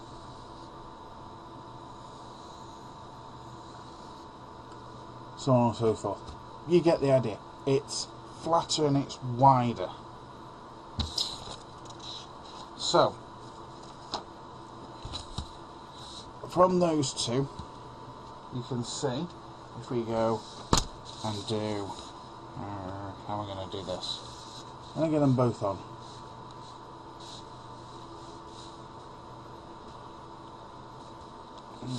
so on and so forth. You get the idea. It's flatter and it's wider. So, from those two, you can see if we go and do. Uh, how am I going to do this? I'm going to get them both on.